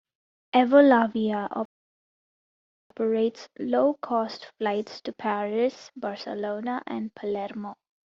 Evolavia operates low cost flights to Paris, Barcelona, and Palermo.